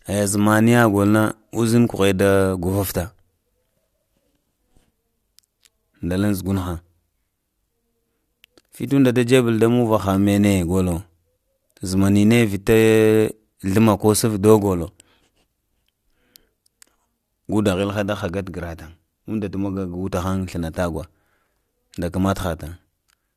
e vmanniga golo na gzən kuwhe nɗa gwavuvta nda lun zugunha fitunda nda jebal uvaha mene golo zmanine vite slima ko svdo golo ka da whelha da hak grantan unda ta magu thli na tagwa nda kmatha tan